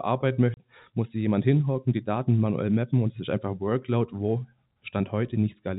verarbeiten möchte, muss sich jemand hinhocken, die Daten manuell mappen und es ist einfach Workload, wo Stand heute nicht